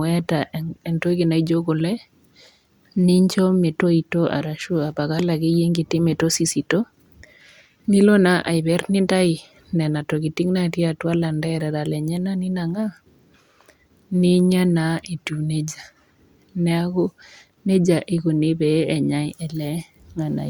eeta entoki naijo kule, nincho metoito ashu apal akeyie enkiti metosisito, nilo naa aiper nintayu niana tokitin natii atua lanterara lenyanak ninangaa. Ninya naa etiu nejia. Neeku nejia ikuni pee enyae ele nganayioi.